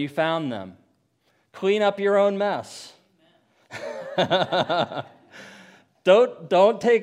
you found them, clean up your own mess. don't, don't take